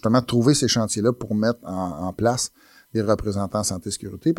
justement trouver ces chantiers-là pour mettre en, place des représentants santé-sécurité